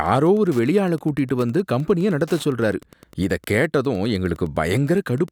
யாரோ ஒரு வெளியாள கூட்டிட்டு வந்து கம்பெனிய நடத்த சொல்லுறாரு, இத கேட்டதும் எங்களுக்கு பயங்கர